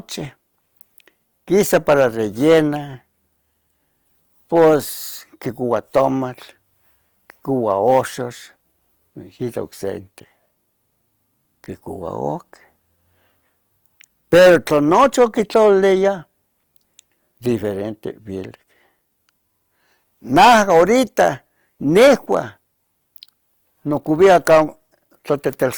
noche, quisa para rellenah pos quicoua tomatl, quicoua oxos, iji aceite, quicoua oc, pero tla noche quitlalilia, difirenteh vielic, nah horita nehua nocovia ca